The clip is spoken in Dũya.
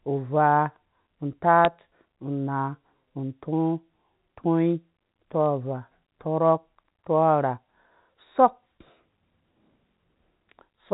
unvaa untaar unaa utɔɔ tɔnyin tɔvaa tɔrok tɔrha soka